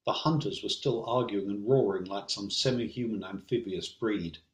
The hunters were still arguing and roaring like some semi-human amphibious breed.